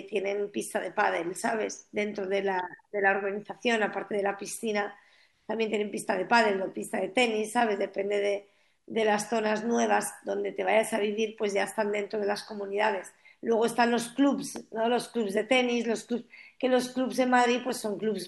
tienen pista de pádel, ¿sabes? Dentro de la, de la urbanización, aparte de la piscina, también tienen pista de pádel o pista de tenis, ¿sabes? Depende de, de las zonas nuevas donde te vayas a vivir, pues ya están dentro de las comunidades. Luego están los clubs, ¿no? Los clubs de tenis, los clubs que los clubs de Madrid pues son clubs